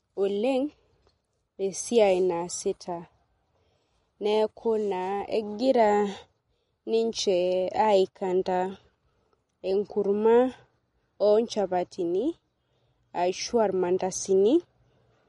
oleng' esiai naasita. Neeku naa egira ninche ai kanda enkurma oo nchapatini ashua ilmandasini